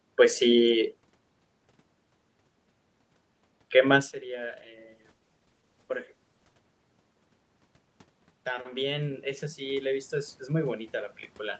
Pues sí, ¿qué más sería? Eh, por ej- también, esa sí la he visto, es, es muy bonita la película.